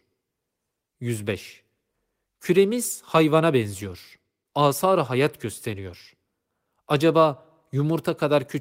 105. Küremiz hayvana benziyor. Asar hayat gösteriyor. Acaba yumurta kadar